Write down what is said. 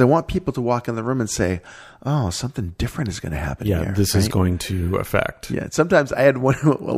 I want people to walk in the room and say, oh, something different is going to happen. Yeah, here, this right? is going to affect. Yeah. Sometimes I had one a